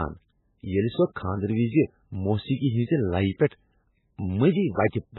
ییٚلہ سۄ کھاندرٕ وز موسیقی ہنزِ لیہ پیٹھ منزۍ وتہِ